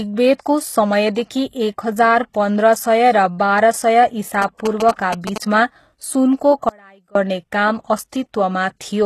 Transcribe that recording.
ऋग्वेदको समयदेखि एक हजार पन्ध्र सय र बाह्र सय इसापूर्वका बिचमा सुनको गर्ने काम अस्तित्वमा थियो।